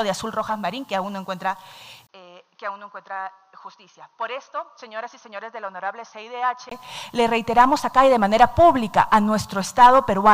de Azul Rojas Marín, que aún no encuentra, eh, que aún no encuentra justicia. Por esto, señoras y señores del honorable CIDH, le reiteramos acá y de manera pública a nuestro Estado peruano